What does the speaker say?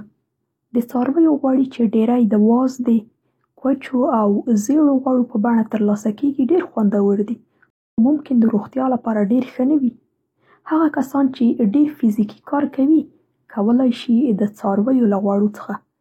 د څارویو غوړي چې ډېری د وازدې، کوچو او زېړو غوړو په بڼه تر لاسه کېږي ډېر خوندور دي ممکن د روغتیا لپاره ډېر ښه نه وي. هغه کسان چې ډېر فزیکي کار کوي کولای شي د څارویو له غوړو څخه